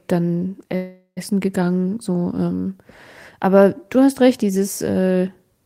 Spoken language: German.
dann essen gegangen, so. Ähm, aber du hast recht, dieses äh,